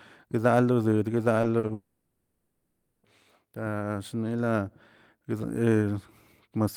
gdalo del gdalo ah shnela maset